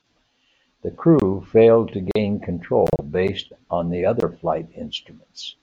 The crew failed to gain control based on the other flight instruments.